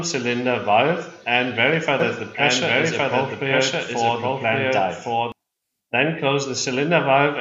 cylinder valve and verify that the pressure is appropriate for the planned dive. Then close the cylinder valve